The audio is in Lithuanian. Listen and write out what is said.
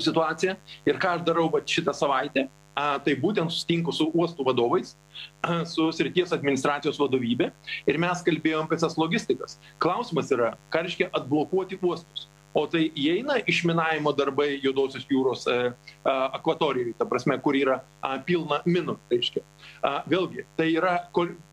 situacija ir ką aš darau vat šitą savaitę a tai būtent susitinku su uostų vadovais a su srities administracijos vadovybe ir mes kalbėjom apie visas logistikas klausimas yra ką reiškia atblokuoti uostus o tai įeina išminavimo darbai juodosios jūros e, akvatorijoj ta prasme kur yra a, pilna minų reiškia a, vėlgi tai yra kor